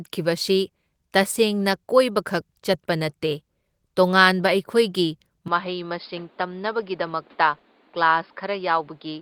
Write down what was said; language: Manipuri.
ꯆꯠꯈꯤꯕꯁꯤ ꯇꯁꯦꯡꯅ ꯀꯣꯏꯕꯈꯛ ꯆꯠꯄ ꯅꯠꯇꯦ, ꯇꯣꯉꯥꯟꯕ ꯑꯩꯈꯣꯏꯒꯤ ꯃꯍꯩ ꯃꯁꯤꯡ ꯇꯝꯅꯕꯒꯤꯗꯃꯛꯇ ꯀ꯭ꯂꯥꯁ ꯈꯔ ꯌꯥꯎꯕꯒꯤ